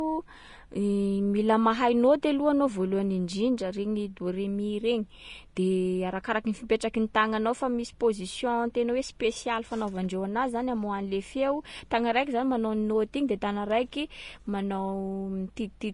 mila mahay nôty aloha anao voalohany indrindra regny do re mi regny. De arakaraky ny fipetraky ny tagnanao fa misy position tena hoe special fanaovandreo anazy zany amoaha an’le feo. Tagna raiky zany manao nôty iny de tagna araiky manao- mititititika